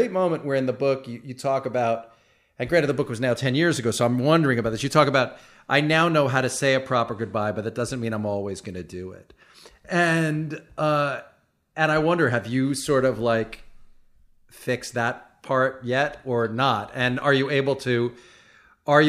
moment where in the book you, you talk about, and granted the book was now 10 years ago, so I'm wondering about this. You talk about, I now know how to say a proper goodbye, but that doesn't mean I'm always going to do it. And, uh, and I wonder, have you sort of like fixed that part yet or not? And are you able to? Are